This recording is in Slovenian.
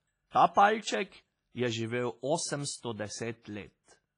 Ta palček je živel osemsto deset let.